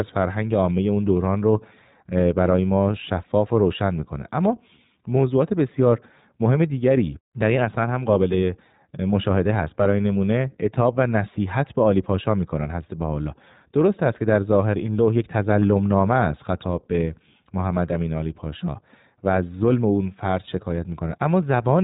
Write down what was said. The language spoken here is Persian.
از فرهنگ عامه اون دوران رو برای ما شفاف و روشن میکنه اما موضوعات بسیار مهم دیگری در این اثر هم قابل مشاهده هست برای نمونه اتاب و نصیحت به آلی پاشا میکنن حضرت الله درست است که در ظاهر این لوح یک تظلم نامه است خطاب به محمد امین آلی پاشا و از ظلم اون فرد شکایت میکنن اما زبانی